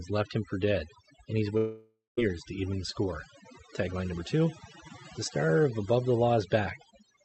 left him for dead, and he's years to even the score. Tagline number two The star of Above the Law is back.